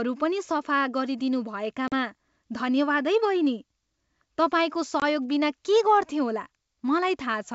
पनि सफा गरिदिनु भएकामा धन्यवाद है बहिनी। तपाईँको सहयोगबिना के गर्थेँ होला, मलाई थाहा